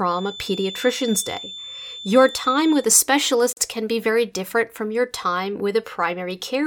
from a pediatrician's day. Your time with a specialist can be very different from your time with a primary care